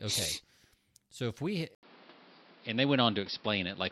okay, so if we, and they went on to explain it like